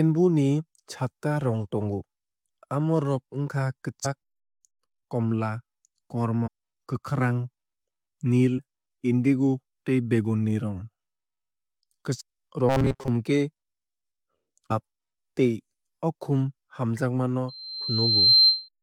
Rainbow ni satta rong tongo amo rok wnkha kwchak komla kormo kwkhrang neel indigo tei beguni rong. Kwchak rong ni khum khe tei o khum hamjagma no funugo.